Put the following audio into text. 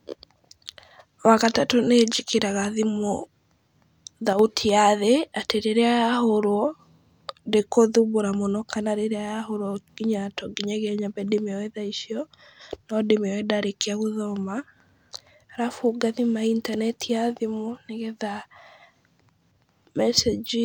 wa gatatũ nĩ njĩkĩraga thimũ thauti ya thĩ , atĩ rĩrĩa yahũrwo ndĩgũthumbũra mũno , kana rĩrĩa yahũrwo to nginyagia ndĩmĩoe thaa icio, no ndĩmĩoe ndarĩkia gũthoma, arabu ngathima intaneti ya thimũ, nĩgetha mecĩnji